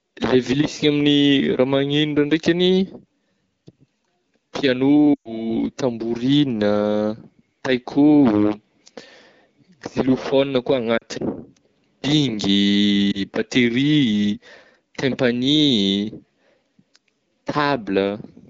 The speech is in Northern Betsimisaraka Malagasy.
Le vilesigny amin'ny raha magneno ndra-ndraikagny piano, tamborigna, taikô xilophone koa anatigny bingy, batery, taimpagny, table.